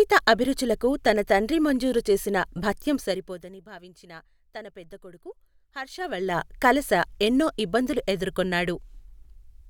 అభిరుచులకు తన తండ్రి మంజూరు చేసిన భత్యం సరిపోదని భావించిన తన పెద్ద కొడుకు హర్ష వల్ల కలశా ఎన్నో ఇబ్బందులు ఎదుర్కొన్నాడు.